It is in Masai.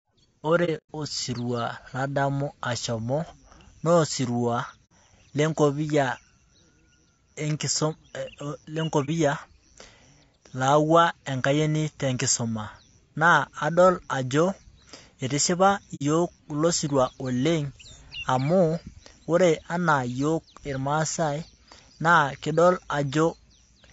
Ore osirua obayie ninye pee elo naa osirua le kisuma enkayioni naidipa te sukuul. Na keisho